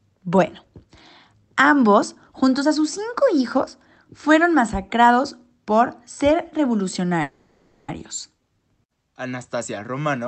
Bueno, ambos, juntos a sus cinco hijos, fueron masacrados por ser revolucionarios. Anastasia Romanov,